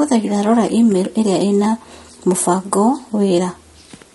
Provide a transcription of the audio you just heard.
Ndagũthaitha Rora i-mīrū ĩria ĩna mũbango wĩra